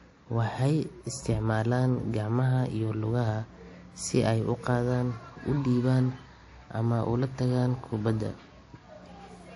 Waxay isticmaalaan gacmaha iyo lugaha si ay u qaadaan, u dhiibaan ama u la tagaan kubbadda.